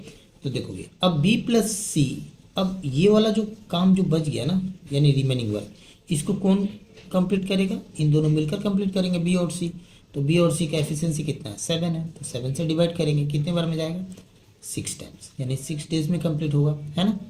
तो देखोगे अब बी प्लस सी अब ये वाला जो काम जो बच गया ना यानी रिमेनिंग वर्क इसको कौन कंप्लीट करेगा इन दोनों मिलकर कंप्लीट करेंगे बी और सी तो बी और सी का एफिशिएंसी कितना है सेवन है तो सेवन से डिवाइड करेंगे कितने बार में जाएगा सिक्स टाइम्स यानी सिक्स डेज में कंप्लीट होगा है ना